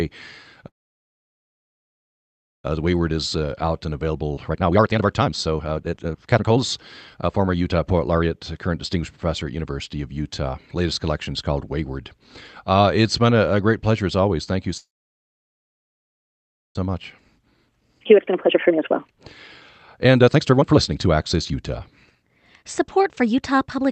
Uh, the Wayward is uh, out and available right now. We are at the end of our time. So, it, Katharine Coles, former Utah Poet Laureate, current Distinguished Professor at University of Utah. Latest collection is called Wayward. it's been a, a great pleasure as always. Thank you so much. you. It's been a pleasure for me as well. And uh, thanks to everyone for listening to Access Utah. Support for Utah Public